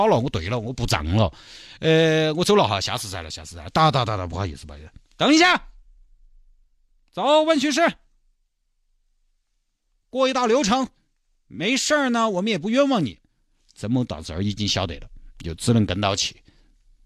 了，我对了，我不胀了。呃，我走了哈，下次再来，下次再来。打打打打，不好意思，不好意思。等一下，走问询室。过一道流程，没事儿呢，我们也不冤枉你。怎么到这儿已经晓得了，就只能跟到去。